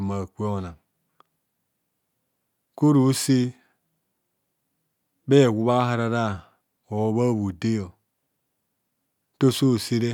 aakwe honang koro ose bha ehub ara or bhaode o nta ose re